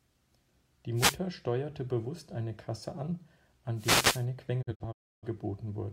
Die Mutter steuerte bewusst eine Kasse an, an der keine Quengelware angeboten wurde.